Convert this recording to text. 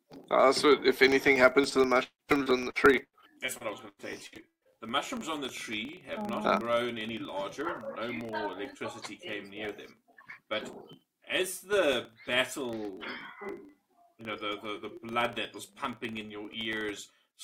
Uh, so if anything happens to the mushrooms on the tree. That's what I was going to say to you. The mushrooms on the tree have not ah. grown any larger. No more electricity came near them. But as the battle, you know, the, the, the blood that was pumping in your ears